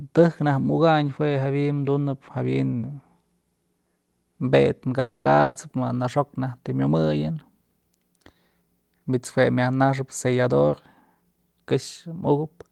tëjk naj mukayn jue jawi'in tunëp jawi'in bed kasëp ma naxjok najtyë të myamëyën manyt's jue myaj naxëp sellador këxë mukëp